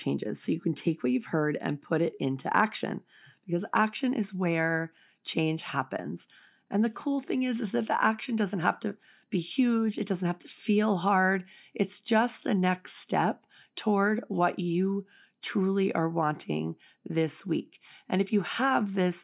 changes so you can take what you've heard and put it into action because action is where change happens. And the cool thing is is that the action doesn't have to be huge, it doesn't have to feel hard. It's just the next step toward what you truly are wanting this week. And if you have this